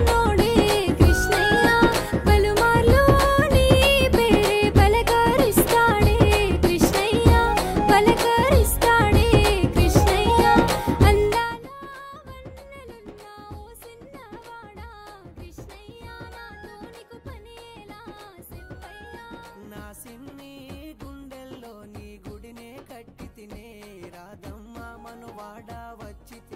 సిమ్మి గుండెల్లో నీ గుడినే కట్టి తినే రాధమ్మా మనువాడా వచ్చి